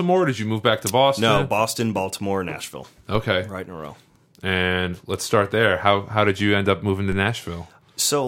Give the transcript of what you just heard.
did you move back to Boston? No, Boston, Baltimore, Nashville. Okay. Right in a row. And let's start there. How how did you end up moving to Nashville? So a